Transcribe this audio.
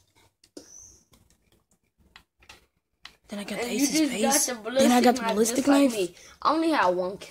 Then I got and the ace face. Then I got the ballistic knife. Like I only had one kill.